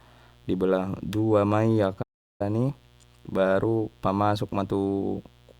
dibelah-dibelah dua ma ia ikan i baru pamasuk ma tu